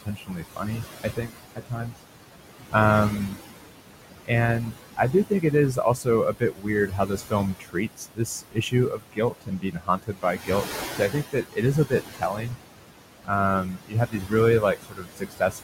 unintentionally funny. I think at times, um, and I do think it is also a bit weird how this film treats this issue of guilt and being haunted by guilt, because I think that it is a bit telling. Um, you have these really like sort of successful,